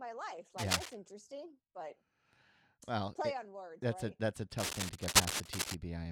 my life. Like yeah. that's interesting, but well, play on words. That's right? a that's a tough thing to get past the TTB, I